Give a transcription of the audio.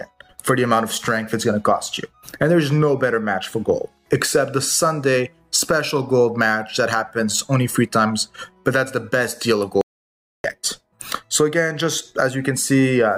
for the amount of strength it's going to cost you. And there's no better match for gold except the Sunday special gold match that happens only three times, but that's the best deal of gold get. So again, just as you can see, uh,